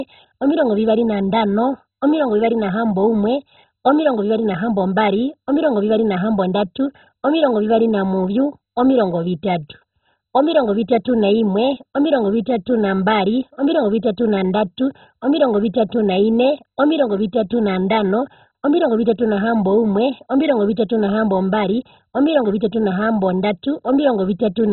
Omirongo vivari nandano. Omirongo vivari nahamboumwe, omirongo vivari nahambombari, omirongo vivari nahambondatu. Omirongo vivari namuvju. Omirongo vitatu, omirongo vitatu naimwe. Omirongo vitatu nambambari, omirongo vitatu nandatu, omirongo vitatu naine. Omirongo vitatu nandano. Omirongo vitano nahamboumwe. Omirongo vitatu nahambombari. Omirongo vitatu nahambondatu. Omirongo vitatu